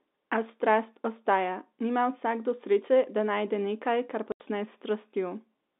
A strast ostaja: "Nima vsakdo sreče, da najde nekaj, kar počne s strastjo.